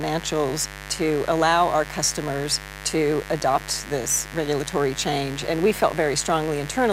Financials to allow our customers to adopt this regulatory change. And we felt very strongly internally